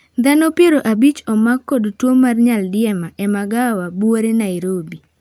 Dhano piero abich omak kod tuoo mar nyaldiema ei magawa buore Narobi